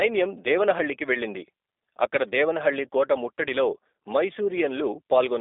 సైన్యం దేవనహళ్లికి వెళ్ళింది, అక్కడ దేవనహళ్లి కోట ముట్టడిలో మైసూరియన్లు పాల్గొన్నారు.